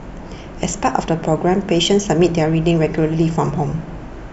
as part of the programme patients submit their readings regularly from home